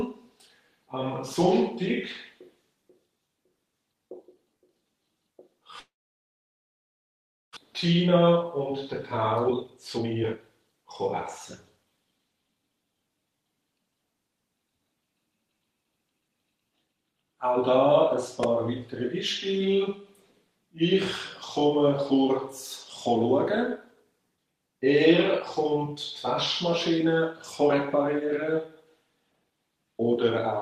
Am Sonntag Tina und der Paul zu mir essen. Auch da ein paar weitere Beispiele. Ich komme kurz schauen. Er kommt die Waschmaschine reparieren oder